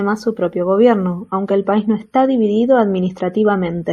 además su propio gobierno, aunque el país no está dividido administrativamente.